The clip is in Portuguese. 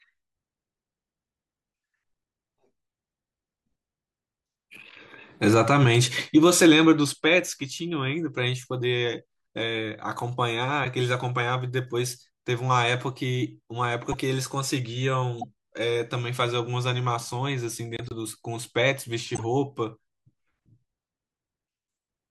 Exatamente. E você lembra dos pets que tinham ainda para a gente poder é, acompanhar, que eles acompanhavam e depois teve uma época que, uma época que eles conseguiam é, também fazer algumas animações assim dentro dos com os pets, vestir roupa.